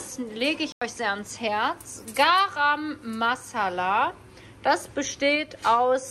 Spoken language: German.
das lege euch sehr ans Herz, Garam Masala. Das besteht aus,